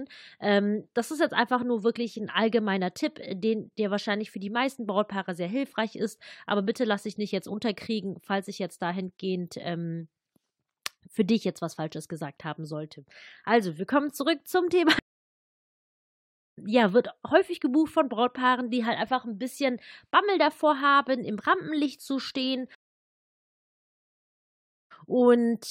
Ähm, das ist jetzt einfach nur wirklich ein allgemeiner Tipp, den der wahrscheinlich für die meisten Brautpaare sehr hilfreich ist. Aber bitte lass dich nicht jetzt unterkriegen, falls ich jetzt dahingehend ähm, für dich jetzt was Falsches gesagt haben sollte. Also, wir kommen zurück zum Thema ja, wird häufig gebucht von Brautpaaren, die halt einfach ein bisschen Bammel davor haben, im Rampenlicht zu stehen und